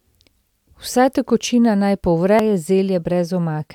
Vsa tekočina naj povre, je zelje brez omake.